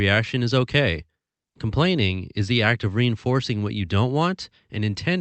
reaction is okay. Complaining is the act of reinforcing what you don't want and intending